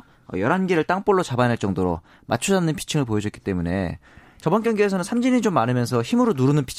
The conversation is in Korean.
11개를 땅볼로 잡아낼 정도로 맞춰 잡는 피칭을 보여줬기 때문에 저번 경기에서는 삼진이 좀 많으면서 힘으로 누르는